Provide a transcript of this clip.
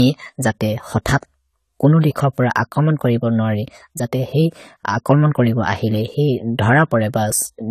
जते होथत् कुनु दिखर् पर आकोमन् करिमु नोरि, जते हे आकोमन् करिमु अहिले हे धर परे ब